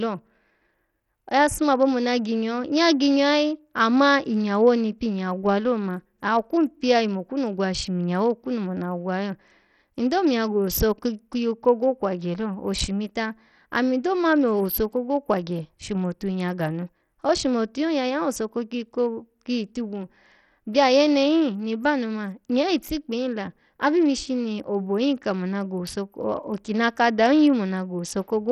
lo oya sumabo mona ginyo, nyya ginyo ayi, amma inyawo oni pin ya gwa lo ma akwun piya ya yumokunu gwa shiminyawo okunu mona gwa lo ndo miya go owuso kogo kwagyelo, oshumita, ami do mamo owuso kogo kwagye shumotu nyya ganu, oshumotu yo nyya yari owuso kiyi tigwu, byayene hin ni banu man, nye itikpin la, abi mishi ni obo hin kamo ina go owuso ko-okina kadan yun mo na go owuso kogo